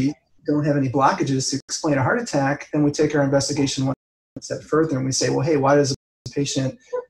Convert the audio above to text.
don't have any blockages to explain a heart attack, then we take our investigation one step further and we say, well, hey, why does a patient